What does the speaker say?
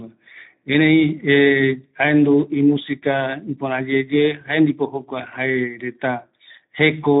erei aendu imusika ipora yeye jaendipo jokua jae reta jeko,